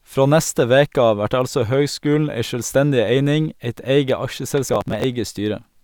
Frå neste veke av vert altså høgskulen ei sjølvstendig eining, eit eige aksjeselskap med eige styre.